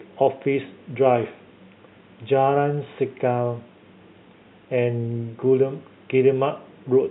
Office Drive Jalan Segam and Road